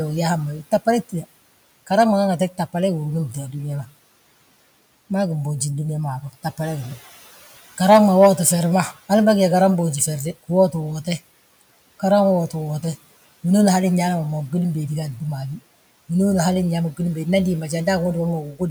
uyaa, gtabale gtída. Garaŋ ma ŋaŋate, gtabale gi inŋóote a dúniya ma. Wi ma gí mboonji dúniya ma waabo gtabale gembe, garaŋ ma wooti feri ma, hali mbangi yaa garaŋ boonji feri de, uwootu woote, garaŋ wooti woote, winooni hali nyaa mo gwilim béedi gi antúm a bi, winooni hali nyaabe gwilim béede, nnandim bàa jandi anwundi ma mo gigudi,